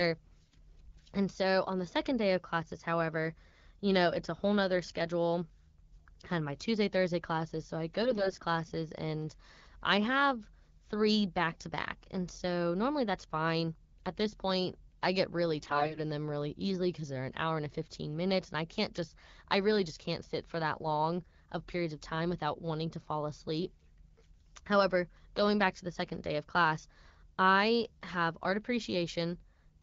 and so on the second day of classes however you know it's a whole nother schedule Kind of my tuesday thursday classes so i go to those classes and i have three back to back and so normally that's fine at this point I get really tired in them really easily because they're an hour and a 15 minutes, and I can't just, I really just can't sit for that long of periods of time without wanting to fall asleep. However, going back to the second day of class, I have art appreciation